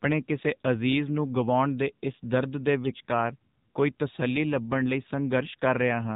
ਆਪਣੇ ਕਿਸੇ ਅਜ਼ੀਜ਼ ਨੂੰ ਗੁਆਉਣ ਦੇ ਇਸ ਦਰਦ ਦੇ ਵਿਚਕਾਰ ਕੋਈ ਤਸੱਲੀ ਲੱਭਣ ਲਈ ਸੰਘਰਸ਼ ਕਰ ਰਿਹਾ ਹਾਂ।